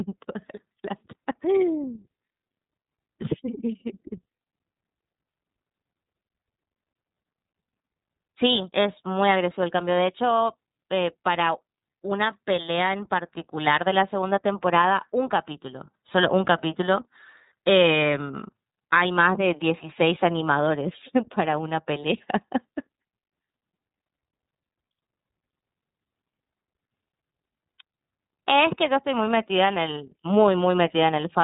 toda la plata. Sí. Sí, es muy agresivo el cambio. De hecho, eh, para una pelea en particular de la segunda temporada, un capítulo, solo un capítulo, em, hay más de 16 animadores para una pelea. Es que yo estoy muy metida en el, muy, muy metida en el